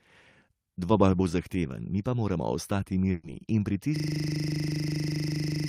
Dvoboj bo zahteven, mi pa moramo ostati mirni in pritisniti